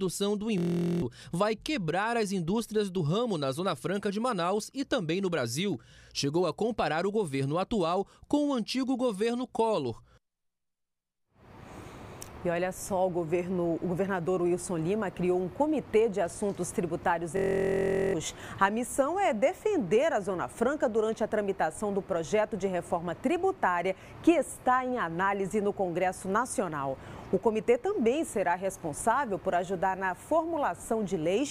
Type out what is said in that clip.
redução do imposto vai quebrar as indústrias do ramo na Zona Franca de Manaus e também no Brasil. Chegou a comparar o governo atual com o antigo governo Collor e olha só, o, governo, o governador Wilson Lima criou um comitê de assuntos tributários A missão é defender a Zona Franca durante a tramitação do projeto de reforma tributária que está em análise no Congresso Nacional. O comitê também será responsável por ajudar na formulação de leis